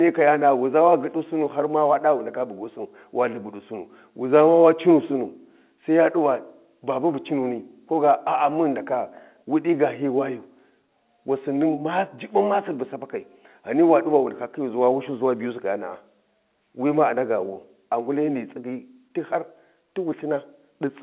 ni kayana’a wuza wa ghidusunu har ma wa da wa bughusin wa lthabudusin wu za ma wa cinusinu, sai ya du va babu bu c’ununi ko ga a’a mun ghu ndaka wudi ga hyi wayu wassini jubbun masir bu sapakai Ghani wadi kayana’a wima a ndaka ga wuwau a guli yandi ghi tsaghi ti har ti wulthina di tsau